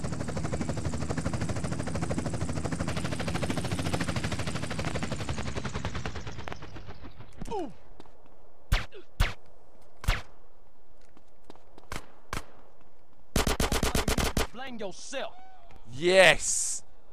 yourself. Yes.